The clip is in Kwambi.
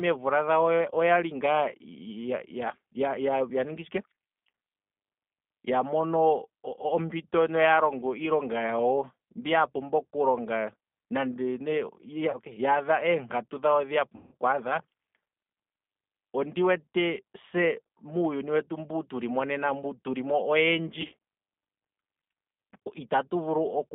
meemvula dhawo oyali ngaa yamono kutya otaya longo iilonga yawo mbi ya pumbwa okulonga nande ne. iya yaadha eenkatu dhawo dhi ya pumbwa okwaadha, ondi wete se muuyuni wetu mbu tuli nena tu limo oyendji, itatu vulu oku